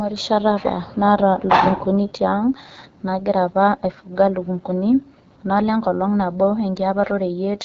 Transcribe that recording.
erishata naata ilukunkuni tiang', nagira apa ai fuga lukunkuni, nalo enkolong nabo enkiapata oreyiet,